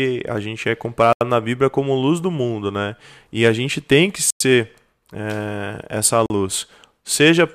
a gente é comparado na Bíblia como luz do mundo, né? E a gente tem que ser é, essa luz. Seja para